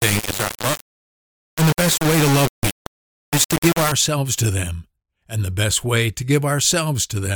is our love. And the best way to love people is to give ourselves to them. And the best way to give ourselves to them